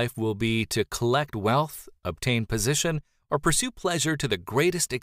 life will be to collect wealth, obtain position, or pursue pleasure to the greatest